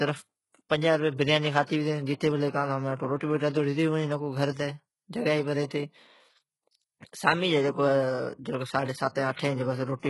پنجاھ روپئی جی بریانی کھاتی پتی، روٹی ردھوڑی ھتی کونی نکو گھر ھتی۔ بس سامیجی آٹھن نوین بجی روٹی